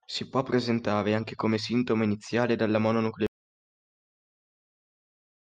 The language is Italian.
Si può presentare anche come sintomo iniziale della mononucleosi Epstein-Barr.